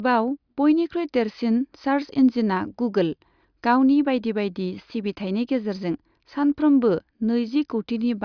वेबआव बयनिख्रुइ देरसिन सार्स इन्जिना गुगोल, गावनि बायदि बायदि सिबिथाइनि गेजेरजों सानफ्रोमबो नैजि कौटिनि